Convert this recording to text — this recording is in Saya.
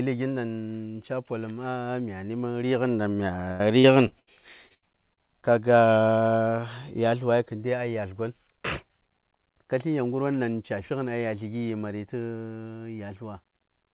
gin ɗaŋ ca: poləm a myani mən riŋən ɗaŋ mya riŋən ka ga yasl wayi kə ndai a yasl gon ka səŋ yel ŋərwon ɗaŋ cà fi ŋən a yasli gi yi mari tə yasl wa.